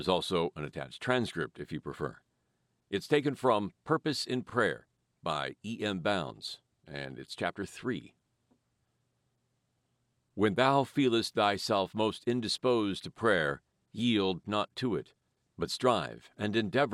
is also an attached transcript if you prefer. It's taken from Purpose in Prayer by E.M. Bounds, and it's chapter 3. When thou feelest thyself most indisposed to prayer, yield not to it, but strive and endeavor